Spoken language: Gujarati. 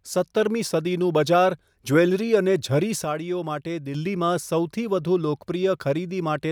સત્તરમી સદીનું બજાર, જ્વેલરી અને ઝરી સાડીઓ માટે દિલ્હીમાં સૌથી વધુ લોકપ્રિય ખરીદી માટેના